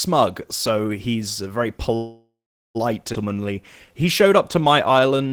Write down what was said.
smug, so he's very polite gentlemanly. He showed up to my island